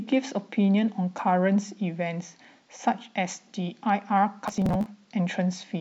gives opinions on currents events such as the I R casino entrance